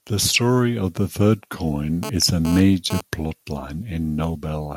The story of the third coin is a major plot line in "Noble